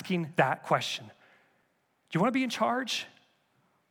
asking that question Do you want to be in charge,